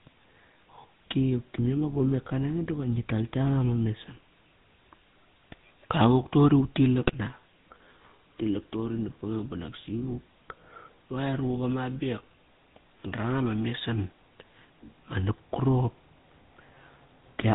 qopki. Qopki me ma gomeka nange diva ngi tal kianga ma mesan. KAravuk toqori utilak nak. Utilak toqori napangang banak sivuk. Luluai ruqup ama abek naranga ma mesan. Ma napkarop. Kiak